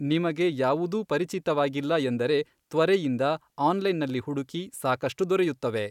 ನಿಮಗೆ ಯಾವುದೂ ಪರಿಚಿತವಾಗಿಲ್ಲ ಎಂದರೆ , ತ್ವರೆಯಿಂದ ಆನ್ಲೈನ್ನಲ್ಲಿ ಹುಡುಕಿ ಸಾಕಷ್ಟು ದೊರೆಯುತ್ತವೆ.